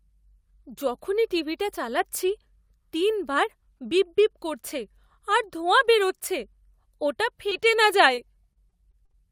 যখনই টিভিটা চালাচ্ছি, তিনবার বিপ বিপ করছে আর ধোঁয়া বেরোচ্ছে। ওটা ফেটে না যায়!